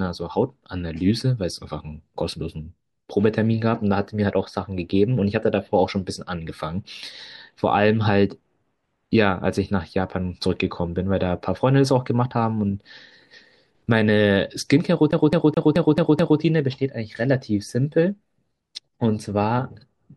einer so Hautanalyse, weil es einfach einen kostenlosen Probetermin gab und da hatte mir halt auch Sachen gegeben und ich hatte davor auch schon ein bisschen angefangen. Vor allem halt, ja, als ich nach Japan zurückgekommen bin, weil da ein paar Freunde das auch gemacht haben und meine Skincare-Routine besteht eigentlich relativ simpel. Und zwar